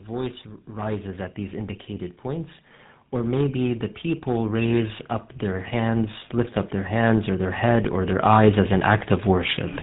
voice rises at these indicated points. Or maybe the people raise up their hands, lift up their hands or their head or their eyes as an act of worship.